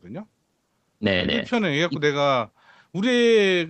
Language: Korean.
네, 네. 1편에 그래고 이... 내가 우리가